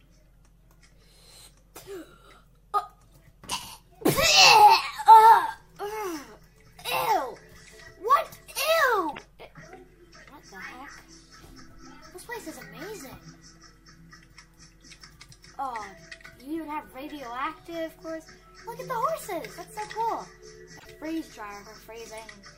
freeze dryer for freezing